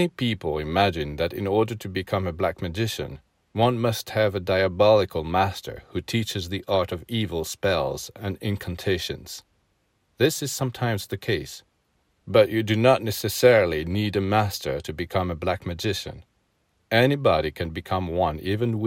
people imagine that in order to become a black magician, one must have a diabolical master who teaches the art of evil spells and incantations. This is sometimes the case, but you do not necessarily need a master to become a black magician. Anybody can become one even